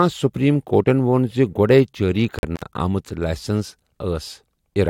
supreme کورٹَن ووٚن زِ گۄڈَے جٲری كرنہٕ آمژٕ لائسنہٕ ٲس